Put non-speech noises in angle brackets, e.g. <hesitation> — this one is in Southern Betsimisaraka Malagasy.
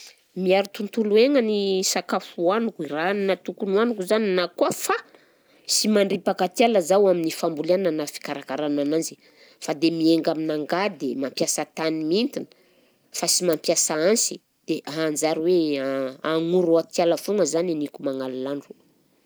Miaro tontolo iaigna ny sakafo hohaniko, raha hanina tokony hohaniko zany na koa fa sy mandripaka atiala zaho amin'ny famboliàna na fikarakarana ananzy, fa dia miainga amin'angady, mampiasa tany mintiny fa sy mampiasa ansy, dia hanjary hoe <hesitation> hagnoro atiala foagna zany niniko magnalilandro.